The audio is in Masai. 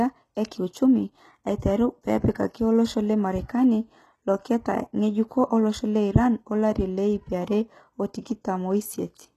e kiuchumi aiteru pepikaki olosho le marekani loketa ngejuko olosho le Iran olari le ipare otikitam oisiet.